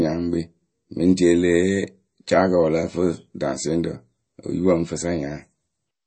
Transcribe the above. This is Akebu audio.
sanyaayǝ ŋ kpii mɨŋ tieyǝ leh yee caakǝ wǝǝ lǝ́ǝ fɨ ɖaŋsieŋrǝ oyupǝ ŋ fɨ sanyaa.